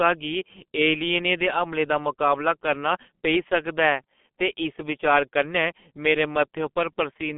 गी एलियनें दे हमले दा मकाबला करना पेई सकदा ऐ ते इस बिचार कन्नै मेरे मत्थे उप्पर परसीने